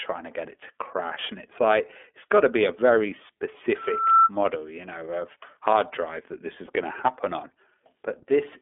trying to get it to crash. And it's like it's got to be a very specific model, you know, of hard drive that this is going to happen on. But this